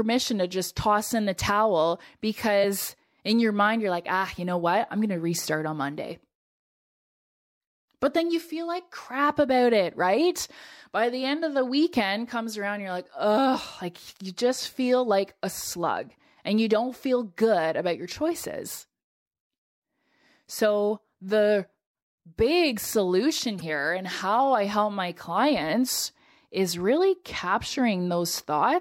permission to just toss in the towel because in your mind, you're like, ah, you know what? I'm going to restart on Monday. But then you feel like crap about it, right? By the end of the weekend comes around, you're like, ugh, like you just feel like a slug and you don't feel good about your choices. So, the big solution here and how I help my clients is really capturing those thoughts